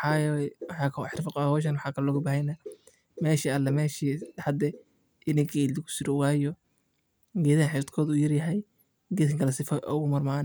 waxaa waye xirafad ku qawan waxaa waye meel kista ee ku qawan in geed lagu suro wayo geedaha xididkodhu u yar yahay in geedaha kale ee ku marman